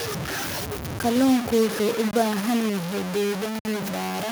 Kalluunku wuxuu u baahan yahay deegaan taran